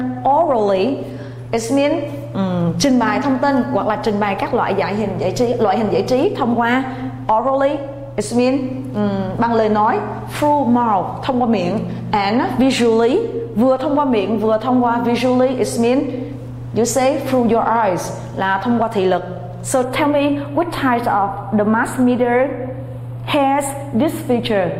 orally. It means um, trình bày thông tin hoặc là trình bày các loại giải hình giải trí, loại hình giải trí thông qua orally It means um, bằng lời nói through mouth thông qua miệng and visually vừa thông qua miệng vừa thông qua visually it means you say through your eyes là thông qua thị lực. So tell me which types of the mass media has this feature.